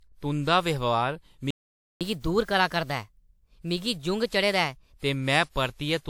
तुंʼदा ब्यहार मिगी दूर करा करदा ऐ। मिगी जुंग चढ़े दा ऐ ते में परतियै